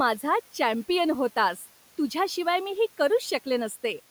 माझा चॅम्पियन होतास! तुझ्याशिवाय मी हे करूच शकले नसते!